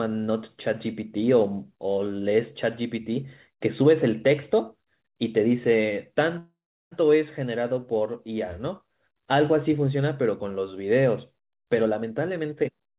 Not ChatGPT o, o lees ChatGPT, que subes el texto y te dice, tanto es generado por IA, ¿no? Algo así funciona, pero con los videos. Pero lamentablemente